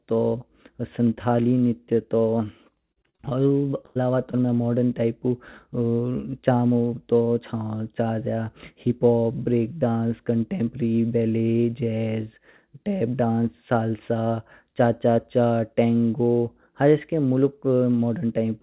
तऊ, संतलिन नृत्य तऊ, हुडु अलावा तोर्म्या मोर्डन टाइप ऊ चामो तऊ चानू चा जया hip hop, break dance, contemporary, ballet, jazz, tap dance, salsa, cha cha cha, tango ह्जेस्के मुलुक मोर्डन टाइप